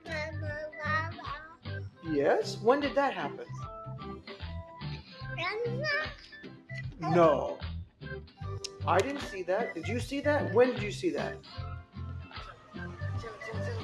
Yes? When did that happen? No. I didn't see that. Did you see that? When did you see that?